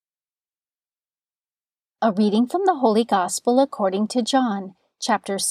A reading from the Holy Gospel according to John, chapter